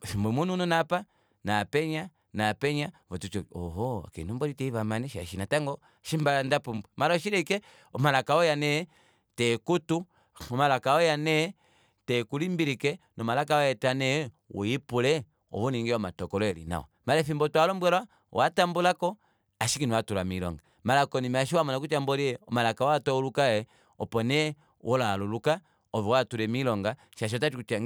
Efimbo limwe ouna ounona aapa naapa napenya ove ototi ohh ovakainhu mboli itandivamane shaashi natango ohapeya ndapumbwa maala oshili ashike omalaka oo oheeya nee teekutu omalaka oo eyanee taekulimbilike nomalaka oo ohaeta nee ulipule ove uninge omatoko elinawa maala efimbo twaalombwelwa owaatambulako ashike inwaa tula moilonga maala konima eshi wamona mboli kutya mboli ee omalaka aa owatauluka opo nee holaluluka opo waatule moilonga shashi otwati kutya